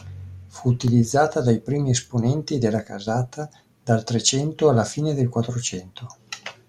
Fu utilizzata dai primi esponenti della casata, dal Trecento alla fine del Quattrocento.